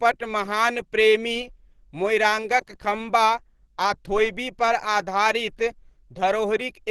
पट महान प्रेमी मोइराङ्गक खम्बा आ थोइबीपर आधारित धरोहरिक